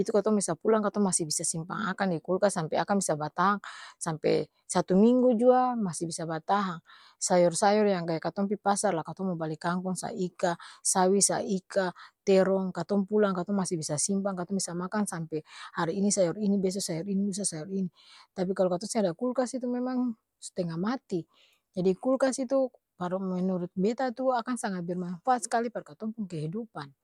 Itu katong bisa pulang katong masi bisa simpang akang di kulkas sampe akang bisa batahang, sampe satu minggu jua masi bisa batahang, sayor-sayor yang kaya katong pi pasar la katong mo pi bali kangkong sa'ika, sawi sa'ika, terong, katong pulang katong masi bisa simpang, katong bisa makang sampe hari ini sayor ini, beso sayor ini, lusa sayor ini, tapi kalo katong seng ada kulkas itu memang s'tenga mati, jadi kulkas itu kalo menurut beta tu akang sangat bermangfaat s'kali par katong pung kehidupan